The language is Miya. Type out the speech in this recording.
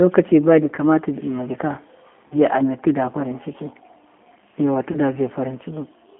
lokaci badɨ kamata dɨ ɗɨma jika ji anna tɨda farɨn ciki yauwa tɨd ze farin ciki